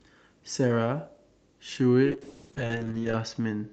Sarah Shuib and Yasmin